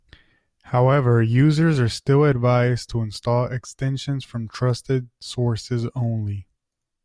However, users are still advised to install extensions from trusted sources only.